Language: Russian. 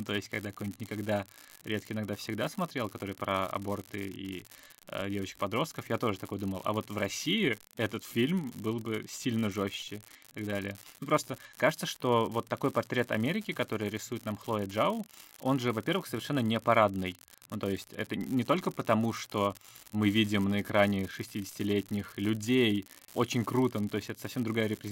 то есть, когда какой-нибудь никогда, редко иногда всегда смотрел, который про аборты и э, девочек-подростков, я тоже такой думал. А вот в России этот фильм был бы сильно жестче и так далее. Ну, просто кажется, что вот такой портрет Америки, который рисует нам Хлоя Джау, он же, во-первых, совершенно не парадный. Ну, то есть это не только потому, что мы видим на экране 60-летних людей, очень круто. Ну, то есть это совсем другая